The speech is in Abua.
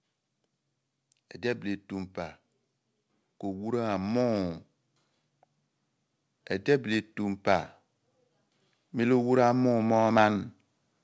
edi, ebile etum pa ko wuraam muum. edi etum pa, mem lo na wura muum mo aaman,